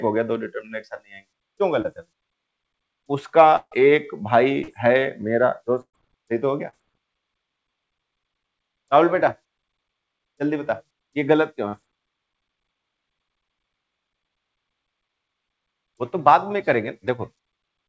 हो गया दो डिटर्मिनेट साथ नहीं आएंगे क्यों गलत है उसका एक भाई है मेरा दोस्त सही तो हो गया राहुल बेटा जल्दी बता ये गलत क्यों है वो तो बाद में करेंगे देखो